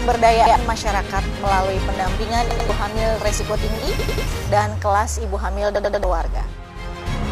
pemberdayaan masyarakat melalui pendampingan ibu hamil resiko tinggi dan kelas ibu hamil dan keluarga.